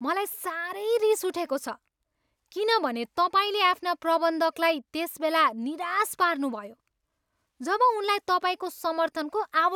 मलाई सारै रिस उठेको छ किनभने तपाईँले आफ्ना प्रबन्धकलाई त्यसबेला निराश पार्नुभयो जब उनलाई तपाईँको समर्थनको